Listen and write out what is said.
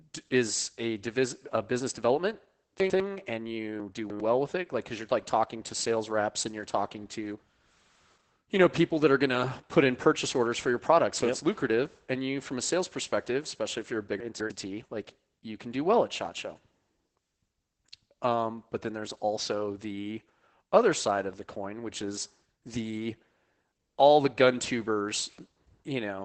is a, divis- a business development thing and you do well with it like because you're like talking to sales reps and you're talking to you know people that are going to put in purchase orders for your product so yep. it's lucrative and you from a sales perspective especially if you're a bigger entity like you can do well at shot show um, but then there's also the other side of the coin which is the all the gun tubers you know